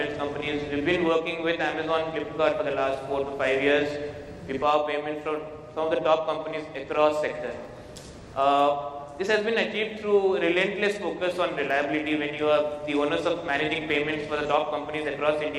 companies. We've been working with Amazon, Flipkart for the last four to five years. We power payments from some of the top companies across sector. Uh, this has been achieved through relentless focus on reliability when you are the owners of managing payments for the top companies across India.